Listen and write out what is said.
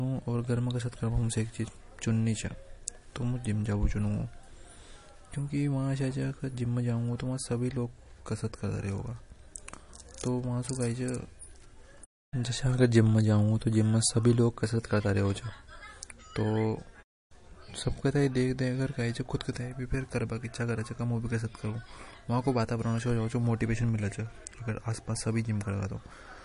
ओर घर में कसरत करनी होवे तो मु जीम। में जानो पसंद करूंगा क्योंकि जीम में सभी कसरत च तो सभीको देख कर कसरत करबआ को मन होवे च सभी के बॉडी रेवे च तो वा से मोटिवेशन मिले च। व की बता से जीम करना मन